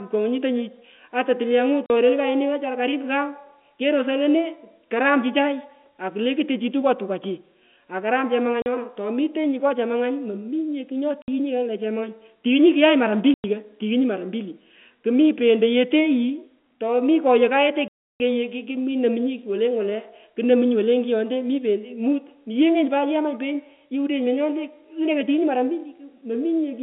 konyutonyi ata tulyengutorelu kayini wechara karipu kau kerosoi lone karam chichai akulekutochutu ngo tukachi akaram chemangany tomitenyi ngo chemangany mominye kugh nyotighunyi le chemanganyi tighunyi kuyay mara mpili kotighunyi mara mpili, kumi pinto yetyi tomi koyogh koyetengh kunomunyi wole wole wolu le nguyonte mi pento yeteyi mi peny mut yengenyi pat iyamanyi peny iwudenyi menyoate ngutonyi tughunyi mara mpili ku mominye